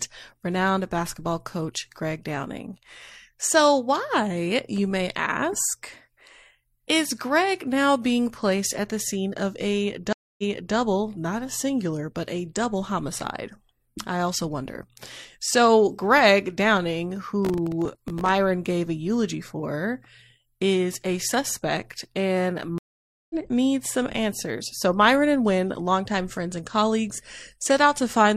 renowned basketball coach Greg Downing. So, why, you may ask, is Greg now being placed at the scene of a double, not a singular, but a double homicide? I also wonder. So, Greg Downing, who Myron gave a eulogy for, is a suspect, and Myron needs some answers. So, Myron and Win, longtime friends and colleagues, set out to find